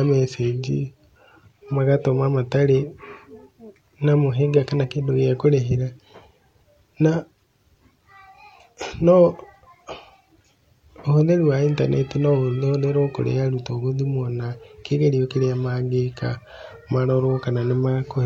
message, magatũma matarĩ na mũhĩnga kana kĩndũ gĩa kũrĩhĩra, na no ũhũthĩri wa intaneti no ũhũthĩrwo kũrĩ arutwo gũthimwo na kĩgerio kĩrĩa mangĩka, marorwo kana nĩ makũhĩtũka